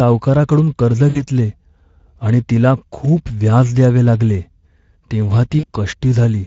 सावकाराकडून कर्ज घेतले आणि तिला खूप व्याज द्यावे लागले तेव्हा ती कष्टी झाली.